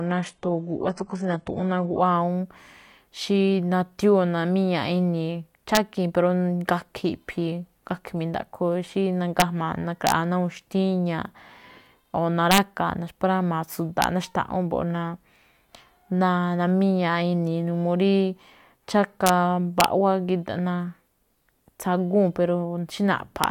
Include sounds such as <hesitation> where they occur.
ná xtóo guꞌwá tsúꞌkhuen tsí na̱tu̱ꞌwúún ná awúun guꞌwá awúún. Xí nathiñúu̱ namíñaaꞌ ini̱i̱, chákii̱n pero, gakhe̱ iꞌphi̱i̱, gakhe̱ mi̱ndaꞌkho xí nangajmaa̱ ná kra̱ꞌaa̱ na awúun xtíñaaꞌ, <noise> o na̱rákaa̱ naxpátrámaa̱ ná tsu̱da̱a̱ꞌ, o ná xtaꞌún mbo̱ꞌ, ná <hesitation> namíñaaꞌ ini̱i̱. N <hesitation> uu rí cháka mbaꞌwua gída̱ꞌ ná tsagúu̱n, <noise> pero xí naꞌpha̱a̱